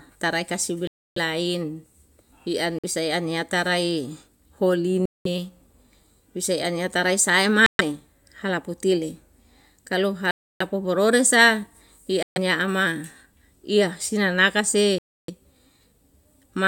tarae kasbilain i an bisa i an tarai holine bisa i an tarai sahae mane hala putile kalo hala popororosa i an ama iasinagase